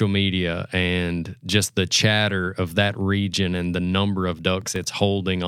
media and just the chatter of that region and the number of ducks it's holding